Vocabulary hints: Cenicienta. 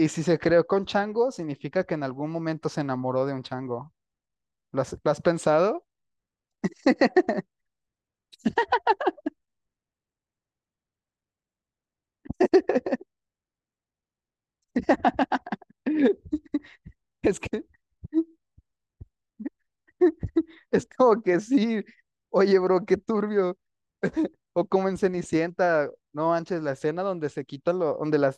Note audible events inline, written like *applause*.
y si se creó con chango, significa que en algún momento se enamoró de un chango. ¿Lo has, lo has pensado? *laughs* Es que es como que sí. Oye, bro, qué turbio. O como en Cenicienta, no manches, la escena donde se quitan lo, donde las